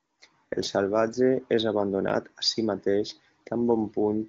El salvatge és abandonat a si mateix tan bon punt